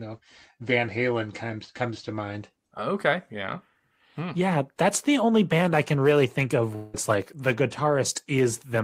know, Van Halen comes comes to mind. Okay, yeah. Hmm. Yeah, that's the only band I can really think of it's like the guitarist is the